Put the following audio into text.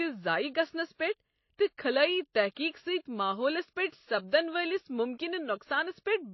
ہندس ضایع گژھنس پیٹھ تہٕ خلٲیی تحقیق سۭتۍ ماحولس پیٹھ سپدن والس ممکنہٕ نقصانس پیٹھ